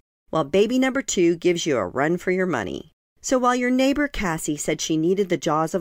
while baby number two gives you a run for your money. So while your neighbor Cassie said she needed the jaws